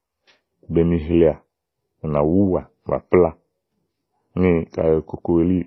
benì hleà à nà wú ùwà